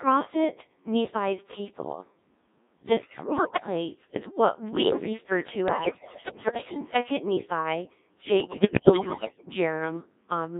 profit Nephi's people. The small plates is what we refer to as 1st and 2nd Nephi, Jacob, Enos, Jarom,